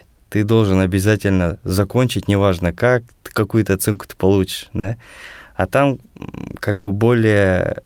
ты должен обязательно закончить, неважно как, какую-то оценку ты получишь, да. А там как более